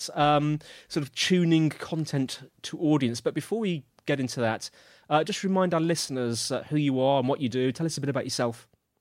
um, sort of tuning content to audience. But before we get into that, uh, just remind our listeners uh, who you are and what you do. Tell us a bit about yourself.